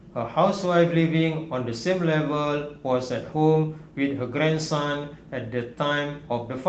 A housewife living on the same level was at home with her grandson at the time of the